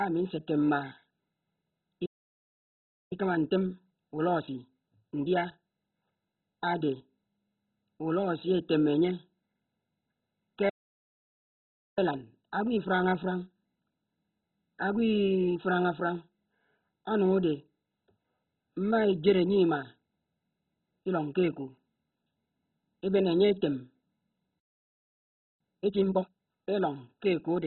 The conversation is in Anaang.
ami nssèkè mma ikámá ntèm ùlosi ndiá ádè úlosi ètèm ányè kè álán ágwò ifráñá fráñ, ágwò ifráñá fráñ ánùñ ádè émà èjèd ányè imá ilóñ kè ékò èbèn ányè étèm é tim mkpò ẽlóñ kẽ ékò ádè,